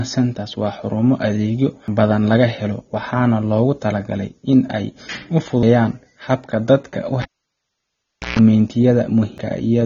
Center waa xarumo adeegyo badan laga helo, waxaana loogu talagalay in ay fududeeyaan habka dadka u dukumentiyada muhiimka ah iyo